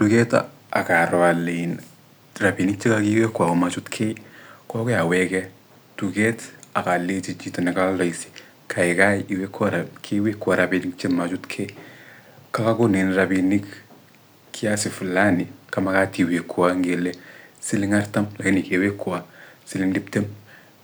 duket ak aroo alein robinik che kakiwekwo komachutgei kwa agoi awege duget agaleji chito nekaaldai kagai kewekwo robishek che mojutgei. Kakagonin robinik kiasi fulani kamagat iwekwo ngele siling artam lakini kewekwo siling tiptem.